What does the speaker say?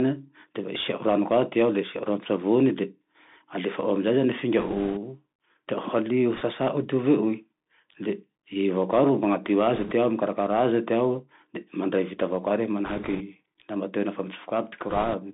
de asio rano ka ty ao de asiao rano-tsavony de alefao ao amizay zane fingao tiao halio, sasao, diovio io. De io avao ka ro manadio aze ty ao, mikarakara aze ty ao. Le mandray vita avao ka rehe manahaky lamba teo iny lafa mitsofoky aby ty courant